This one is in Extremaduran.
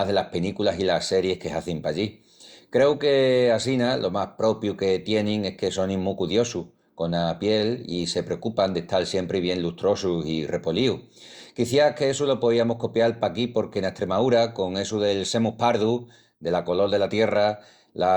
delas penículas i las seris que hazin pallí. Creu que assina lo más propiu que tienin es que sonin mu cudiosus cona piel i se precupan d'estal siempri bien lustrosus i repolíus. Quiciás que essu lo poiamus copial paquí porque ena Estremaúra con essu del semus pardus, dela colol dela tierra, la